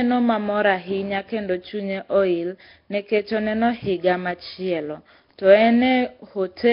mamor ahinya kendo chunye oil nikech oneno higa machielo, to en e hotel